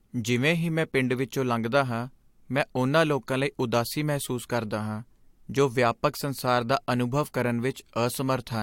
ਜਿਵੇਂ ਹੀ ਮੈਂ ਪਿੰਡ ਵਿੱਚੋਂ ਲੰਘਦਾ ਹਾਂ, ਮੈਂ ਉਨ੍ਹਾਂ ਲੋਕਾਂ ਲਈ ਉਦਾਸੀ ਮਹਿਸੂਸ ਕਰਦਾ ਹਾਂ ਜੋ ਵਿਆਪਕ ਸੰਸਾਰ ਦਾ ਅਨੁਭਵ ਕਰਨ ਵਿੱਚ ਅਸਮਰੱਥ